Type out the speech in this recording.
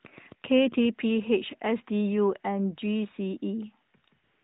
K T P H S D U and G C E